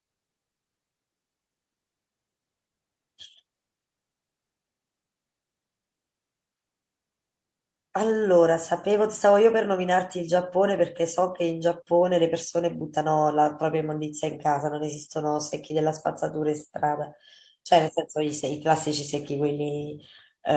Allora, sapevo, stavo io per nominarti il Giappone perché so che in Giappone le persone buttano la propria immondizia in casa, non esistono secchi della spazzatura in strada, cioè nel senso i, se- i classici secchi, quelli